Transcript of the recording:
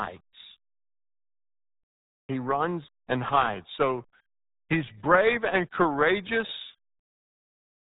hides. He runs and hides. So he's brave and courageous